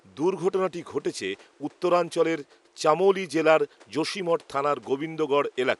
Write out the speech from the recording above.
দুর্ঘটনাটি ঘটেছে উত্তরাঞ্চলের, চামোলি জেলার যোশীমঠ থানার গোবিন্দগড়,